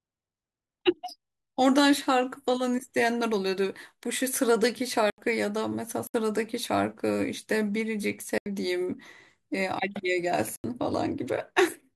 Oradan şarkı falan isteyenler oluyordu. Bu şu sıradaki şarkı ya da mesela sıradaki şarkı işte biricik sevdiğim e, Ali'ye gelsin falan gibi.